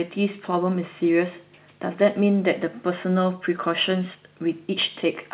diabetes problem is serious does that mean that the personal precautions we each take